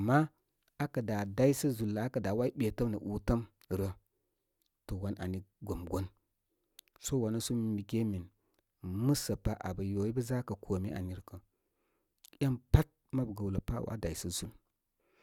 Ama akə dá daysə zúl lə akə dá ‘way ɓetəm nə útəm rə. To wan ani gmgon. So wani so mi mi ge min, musə pa abə yo i bə za kə kome anirə kə én pat, mabu gəwlə paw aa daysə zúl.